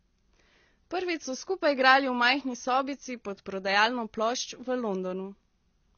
Prvič so skupaj igrali v majhni sobici pod prodajalno plošč v Londonu.